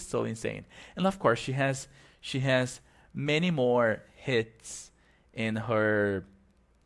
so insane. And of course, she has she has many more hits in her